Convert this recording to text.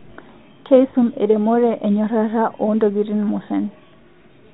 keisum eremore enyorara oontokitin musan